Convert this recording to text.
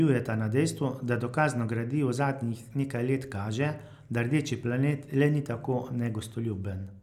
utemeljujeta na dejstvu, da dokazno gradivo zadnjih nekaj let kaže, da rdeči planet le ni tako negostoljuben.